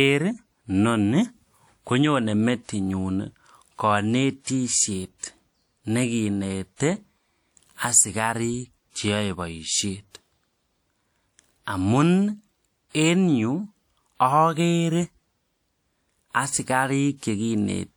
inoni ko nyone metitnyun kanetishet ne kineti asikarik che yae poishet amun en yu akere asikarik che kineti